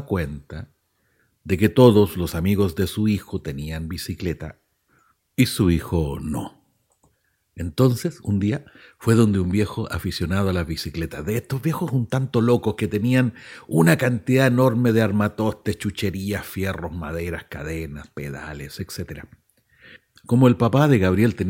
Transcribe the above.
cuenta de que todos los amigos de su hijo tenían bicicleta y su hijo no. Entonces, un día fue donde un viejo aficionado a las bicicletas, de estos viejos un tanto locos que tenían una cantidad enorme de armatostes, chucherías, fierros, maderas, cadenas, pedales, etc. Como el papá de Gabriel tenía